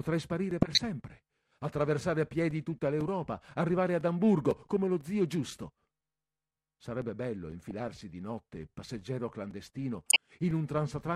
potrei sparire per sempre, attraversare a piedi tutta l'Europa, arrivare ad Amburgo come lo zio giusto. Sarebbe bello infilarsi di notte, passeggero clandestino, in un transatlantico